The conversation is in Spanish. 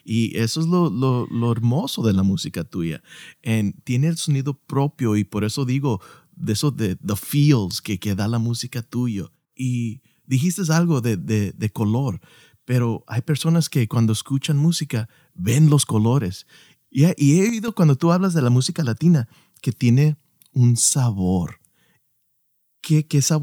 Y eso es lo, lo, lo hermoso de la música tuya. And tiene el sonido propio y por eso digo, de eso de the feels que, que da la música tuya. Y dijiste algo de, de, de color, pero hay personas que cuando escuchan música ven los colores. y he oído cuando tú hablas de la música latina que tiene un sabor. ¿Qué, qué sabor